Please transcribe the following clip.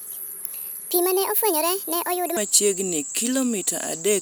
Pii mane ofwenyno ne oyud machiegini kilomita adek